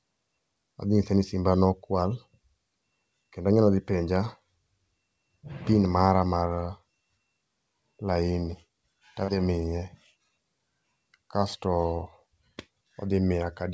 Adhi nyise ni simba nokwal, kendo ang'e ni odhi penja pin mara mar laini tadhimiye. Kasto odhi miya kadi